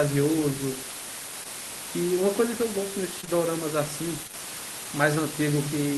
fantasioso. Que uma coisa que eu gosto nesses doramas assim, mais antigo,